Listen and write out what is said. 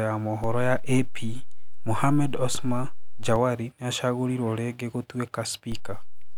ya mohoro ya AP Mohammed Osma Jawari niacagurirwo ringi gũtuika spika.